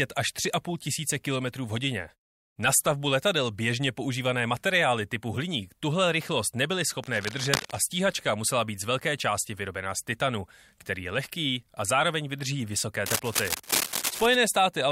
až 3,5 tisíce km v hodině. Na stavbu letadel běžně používané materiály typu hliník tuhle rychlost nebyly schopné vydržet a stíhačka musela být z velké části vyrobená z titanu, který je lehký a zároveň vydrží vysoké teploty. Spojené státy ale